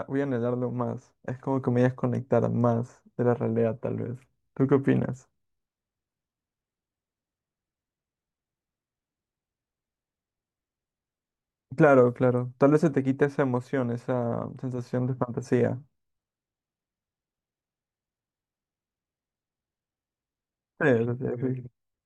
voy a anhelarlo más. Es como que me voy a desconectar más de la realidad, tal vez. ¿Tú qué opinas? Claro, claro. Tal vez se te quite esa emoción, esa sensación de fantasía. Sí, sí, sí, prefi-